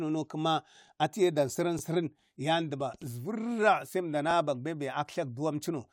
suno kəma, atiye ɗan sərən səran yan ɗaɓa əsvərra. San emdana bekben əmda abak bembe atklak duwam cuno